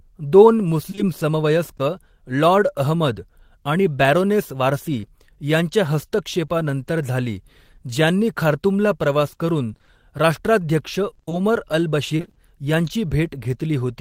दोन मुस्लिम समवयस्क, लॉर्ड अहमद आणि बॅरोनेस वारसी यांच्या हस्तक्षेपानंतर झाली, ज्यांनी खार्तूमला प्रवास करून राष्ट्राध्यक्ष ओमर अल बशीर यांची भेट घेतली होती.